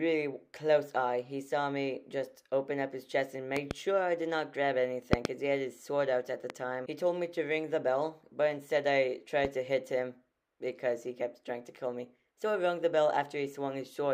really close eye. He saw me just open up his chest and made sure I did not grab anything because he had his sword out at the time. He told me to ring the bell, but instead I tried to hit him because he kept trying to kill me. So I rung the bell after he swung his sword